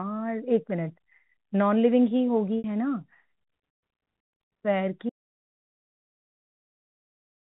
यार एक minute non living ही होगी है ना पैर की